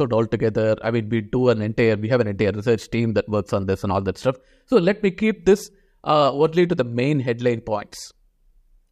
altogether. I mean, we do an entire, we have an entire research team that works on this and all that stuff. So let me keep this uh, only to the main headline points.